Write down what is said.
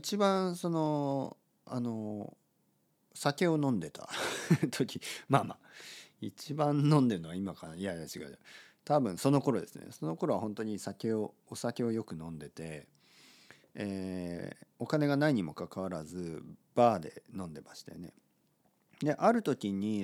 一番そのあの酒を飲んでた 時まあまあ一番飲んでるのは今かないやいや違う違う多分その頃ですねその頃は本当に酒をお酒をよく飲んでて、えー、お金がないにもかかわらずバーで飲んでましたよね。である時に